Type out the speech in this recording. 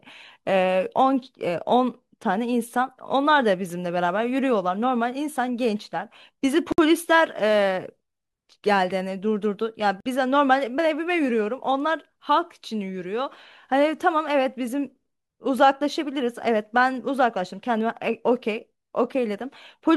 Ee, 10 e, 10 tane insan onlar da bizimle beraber yürüyorlar. Normal insan gençler. Bizi polisler geldi hani durdurdu. Ya bize normal ben evime yürüyorum. Onlar halk için yürüyor. Hani tamam evet bizim uzaklaşabiliriz. Evet ben uzaklaştım kendime e, okey okeyledim.